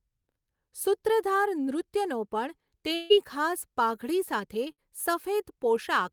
સૂત્રધાર નૃત્યનો પણ તેની ખાસ પાઘડી સાથે સફેદ પોશાક